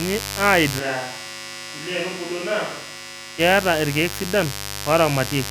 aaitaa kulie aitubulu naa keeta irkeek sidan oo ramatieki